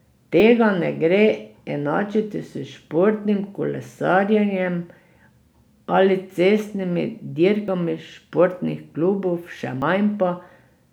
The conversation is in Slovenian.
Tega ne gre enačiti s športnim kolesarjenjem ali s cestnimi dirkami športnih klubov, še manj pa